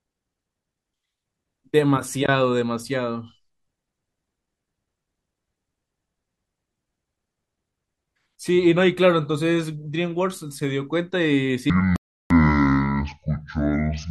Demasiado, demasiado. Sí, y no, y claro, entonces DreamWorks se dio cuenta y sí, le escuchó a las,